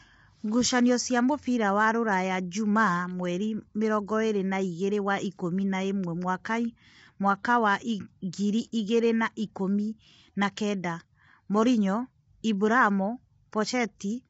Ngucanio cia mũbira wa-Ruraya Jumaa mweri mĩrongoĩrĩ na-igĩrĩ wa ikũmi na ĩmwe mwaka wa ngirĩ igĩrĩ na ikũmi na-kenda : Morinyo, Iburamo, Posheti,